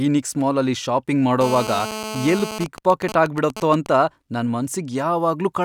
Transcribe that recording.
Phoenix ಮಾಲಲ್ಲಿ shopping ಮಾಡೋವಾಗ ಎಲ್ಲ್ ಪಿಕ್ ಪಾಕೆಟ್ ಆಗ್ಬಿಡತ್ತೋ ಅಂತ ನನ್ ಮನ್ಸಿಗ್ ಯಾವಾಗ್ಲೂ